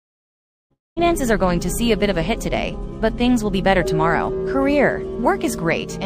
Money. Finances are going to see a bit of a hit today, but things will be better tomorrow. Career. Work is great,